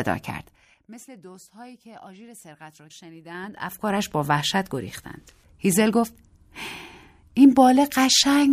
کرد مثل هایی که آژیر سرقت را شنیدند افکارش با وحشت گریختند هیزل گفت این باله قشنگ